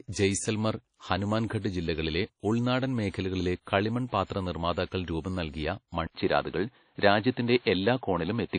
ജയ്സൽമർ, ഹനുമാൻഘട്ട് ജില്ലകളിലെ ഉൾനാടൻ മേഖലകളിലെ കളിമൺപാത്ര നിർമ്മാതാക്കൾ രൂപംനൽകിയ മൺചിരാതുകൾ രാജ്യത്തിന്റെ എല്ലാ കോണിലും